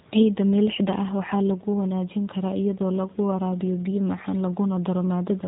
Ciidda milixda ah waxaa lagu wanaajin karaa iyadoo lagu waraabiyo biyo macaan laguna daro maadada